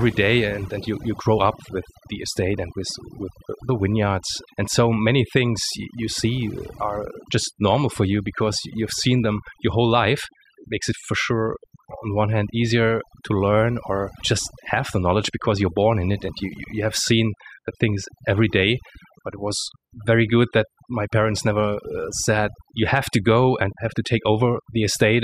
day and, and you, you grow up with the estate and with with the vineyards and so many things you, see are just normal for you because you've seen them your whole life it makes it for sure on one hand easier to learn or just have the knowledge because you're born in it and you you have seen the things every day but it was very good that my parents never uh, said, you have to go and have to take over the estate.